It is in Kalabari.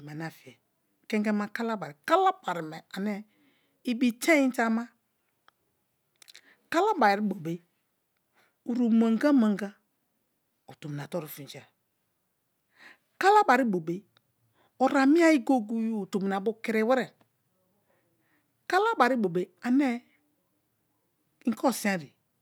me ane afiye kenge ma kalabari, kalabari me ane ibiteim ama, kalabari bo be o mu anga mu anga o tomnina toru finjie kalabari bone ora mie-ye go-ge-e tomi na bu kiri were, kalabari bobe ane inke asin ye